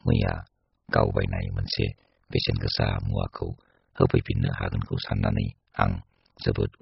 मैया गाव बायनाय मोनसे बेसेन-गोसा मुवाखौ होफैफिन्नो हागौखौ सान्नानै आं जोबोद